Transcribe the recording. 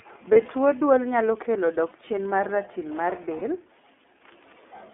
be tuo duol nyalo kelo dok chien mar ratil mar del?